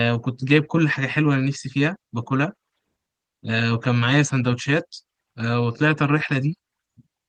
آه وكنت جايب كل حاجه حلوه انا نفسي فيها باكلها آه وكان معايا سندوتشات آه، وطلعت الرحله دي